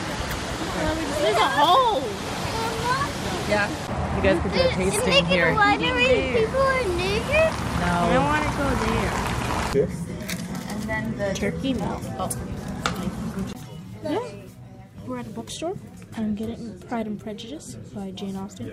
There's a hole. Yeah guys could do a tasting it here. It people are near here? No. I don't want to go there. Yes. And then the turkey meal. Oh. Yeah. We're at a bookstore. I'm getting Pride and Prejudice by Jane Austen